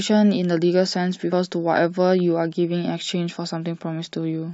in the legal sense refers to whatever you are giving in exchange for something promised to you